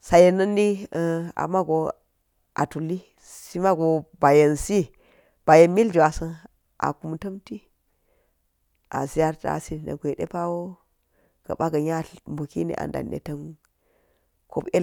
Sa̱ yenani an amago atuli simago ba yensi bayen miljwasan, akum tamti, azi ya̱rta̱si nakgwa̱i ɗepa̱wo ga̱pa̱ ga nya bokini an da̱ni ɗe ta̱n kop